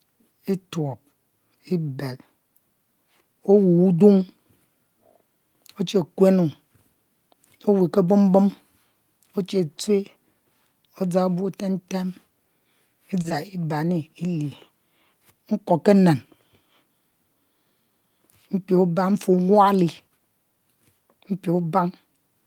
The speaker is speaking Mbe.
ituob ibel oweh wudung oche kuenu oweh kebumbum oche tchue o'dzang bu otem tem i dzang ibani ilie nko kenen mpie obang mfe omuali mpie obang